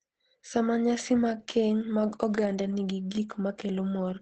Sama nyasi mag keny mag oganda nigi gik ma kelo mor